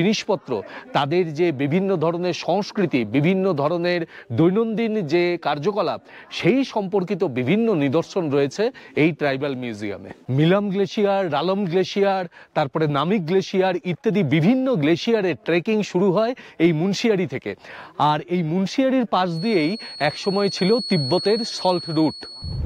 জিনিসপত্র তাদের যে বিভিন্ন ধরনের সংস্কৃতি বিভিন্ন ধরনের দৈনন্দিন যে কার্যকলাপ সেই সম্পর্কিত বিভিন্ন নিদর্শন রয়েছে এই ট্রাইবাল মিউজিয়ামে মিলাম গ্লেশিয়ার রালম গ্লেশিয়ার তারপরে নামিক গ্লেশিয়ার ইত্যাদি বিভিন্ন গ্লেশিয়ারের ট্রেকিং শুরু হয় এই মুন্সিয়ারি থেকে আর এই মুন্সিয়ারির পাশ দিয়েই একসময় ছিল তিব্বতের সল্ট রুট